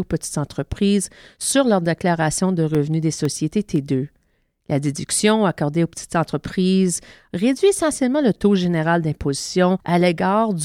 aux petites entreprises sur leur déclaration de revenus des sociétés T2. La déduction accordée aux petites entreprises réduit essentiellement le taux général d'imposition à l'égard du